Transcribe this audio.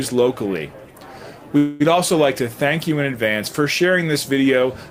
locally. We'd also like to thank you in advance for sharing this video